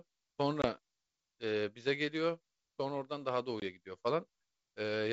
Sonra e, bize geliyor. Sonra oradan daha doğuya gidiyor falan. E,